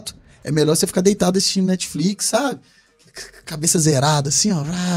É melhor você ficar deitado assistindo Netflix, sabe? Cabeça zerada, assim, ó.